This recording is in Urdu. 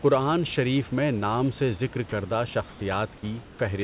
قرآن شریف میں نام سے ذکر کردہ شخصیات کی